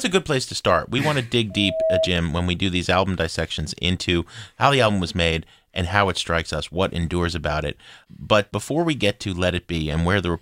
a good place to start. We want to dig deep, uh, Jim, when we do these album dissections into how the album was made and how it strikes us, what endures about it. But before we get to Let It Be and where the